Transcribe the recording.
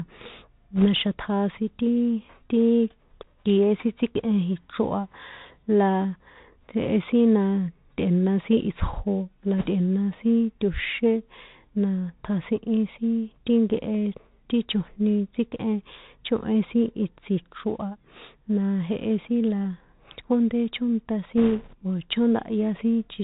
na̱xa̱ tjasin ti, ti kié sin tsíkꞌen ichro a la jehe sin na tꞌe̱na sin itsjo na tꞌe̱na sin toxé na tjasihin sin ti nkehe, ti chojni tsíkꞌen chóhen sin itsi chro a, na jehe sin la kjónde chónta sin o̱ chóndahya sin